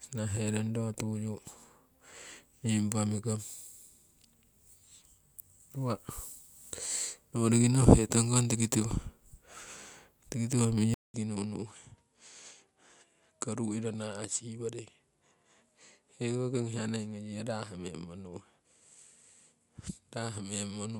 nahaherong roo tuyu nii impa mikong nawa' noworiki noh hetong kong tiki tiwo tiki tiwo miyo tiki nu'nuhe. Ongko ruu iro naasi woring hekoki ong hiya ngoyiyo rahmemmo nu'he, rahmemmo